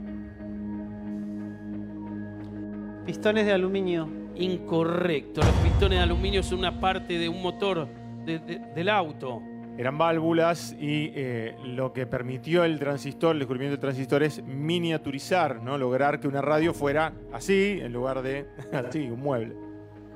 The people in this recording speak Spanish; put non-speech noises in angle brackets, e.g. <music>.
Pistones de aluminio. Incorrecto, los pistones de aluminio son una parte de un motor del auto eran válvulas y eh, lo que permitió el transistor, el descubrimiento del transistor es miniaturizar, ¿no? lograr que una radio fuera así en lugar de <laughs> así, un mueble.